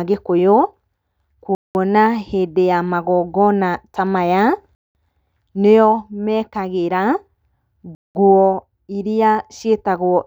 Gĩkũyũ kũona hĩndĩ ya magongona ta maya, nĩo mekagĩra nguo iria ciĩtagwo